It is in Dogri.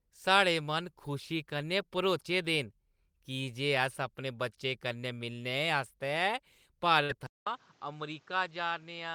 साढ़े मन खुशी कन्नै भरोचे दे न की जे अस अपने बच्चें कन्नै मिलने आस्तै भारत थमां अमरीका जा 'रने आं।